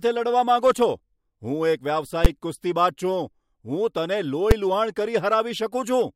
લડવા માંગો છો? હું એક વ્યાવસાયિક કુસ્તીબાજ છું! હું તને લોહીલુહાણ કરી હરાવી શકું છું.